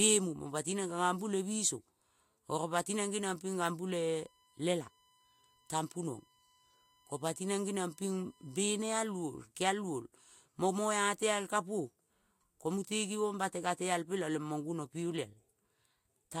mo pati neng ka gambu lee biso oro pati neng geniongping gambulee iela tampunuong. Ko patineng genong ping beneal luoi keal luoi, mo moa teal kapuo mute gibong bate ka teal mpe lo leniong guno pi olial